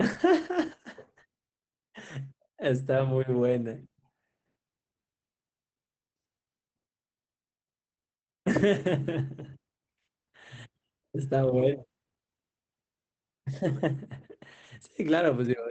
Está muy buena. Está buena. Sí, claro, pues digo,